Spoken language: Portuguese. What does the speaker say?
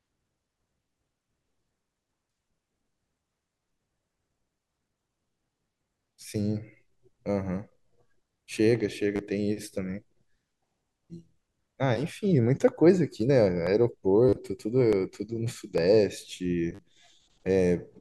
Sim, aham. Chega, chega, tem isso também. Ah, enfim, muita coisa aqui, né? Aeroporto, tudo, tudo no Sudeste,